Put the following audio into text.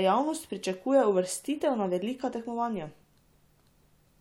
javnost pričakuje uvrstitve na velika tekmovanja.